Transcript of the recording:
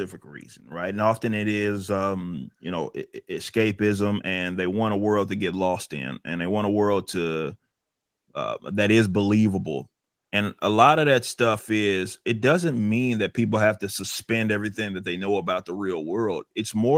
reason, right? And often it is, um, you know, escapism, and they want a world to get lost in, and they want a world to uh, that is believable. And a lot of that stuff is, it doesn't mean that people have to suspend everything that they know about the real world. It's more